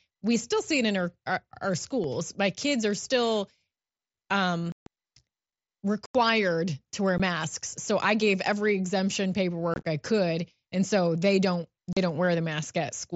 We still see it in our, our, our schools. My kids are still um, required to wear masks. So I gave every exemption paperwork I could, and so they don't they don't wear the mask at